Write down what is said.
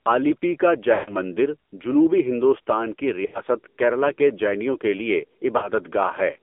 آلیپی کا جین مندر جنوبی ہندوستان کی ریاست کیرلا کے جینوں کے لیے عبادت گاہ ہے۔